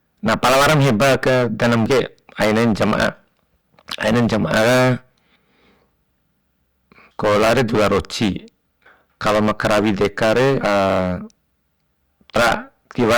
na pala wara ma heba aka dana mbojoke ainain jama'a, ai nain jama'a kah sekola re dula roci, kalo ma karawi dekare tiwara tiwara